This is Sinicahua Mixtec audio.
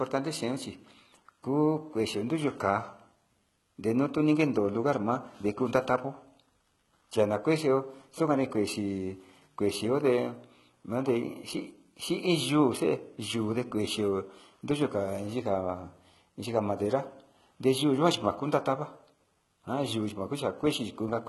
mportante xhian chi kuu kuechi nruyu ka'a nderotuni lugar ma'a nde kuu taco, dela kuexhio yukani kuexhi kuechi onde ma'a dee xhi xhi iin yuu nde yuu de kuexhio yuka inka, yika madera ndeyuu yayikuan kunda taka, ayuu kuxhia kuechi nikuu